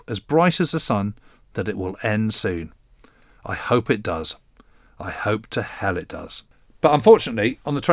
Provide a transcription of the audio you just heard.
as bright as the sun that it will end soon. I hope it does. I hope to hell it does. But unfortunately, on the